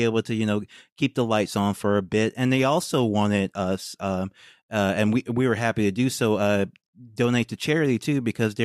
able to you know keep the lights on for a bit and they also wanted us um, uh, and we we were happy to do so. Uh, donate to charity too because they're